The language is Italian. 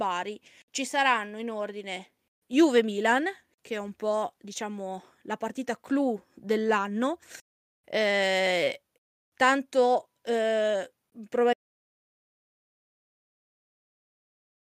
Bari, ci saranno in ordine Juve-Milan, che è un po' diciamo la partita clou dell'anno, eh, tanto eh, probabilmente caso